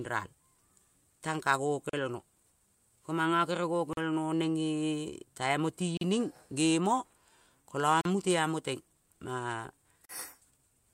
nngral tang ka ngo kel no. Ko mongo kere ngo ka no nge e tai mo tining nge mo kolo mute ea mo teng ah